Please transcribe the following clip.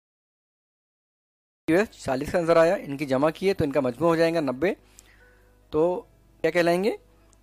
Q S चालीस का नज़र आया इनकी जमा किए तो इनका मजमू हो जाएगा नब्बे तो क्या कहलाएंगे